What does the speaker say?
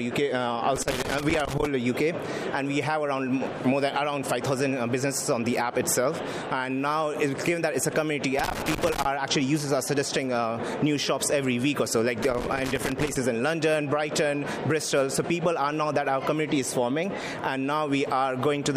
UK uh, outside. we are whole UK, and we have around more than around 5,000 businesses on the app itself. And now, given that it's a community app, people are actually users are suggesting new shops every week or so, like in different places in London, Brighton, Bristol. So people are now that our community is forming, and now we are going to the